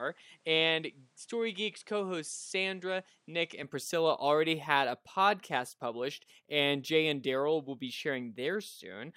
are. And Story Geeks co hosts Sandra, Nick, and Priscilla already had a podcast published, and Jay and Daryl will be sharing theirs soon.